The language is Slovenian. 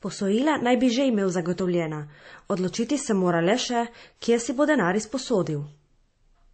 Posojila naj bi že imel zagotovljena, odločiti se mora le še, kje si bo denar izposodil.